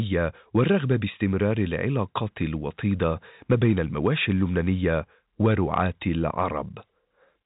النيه والرغبه باستمرار العلاقات الوطيده ما بين المواشي اللبنانيه ورعاه العرب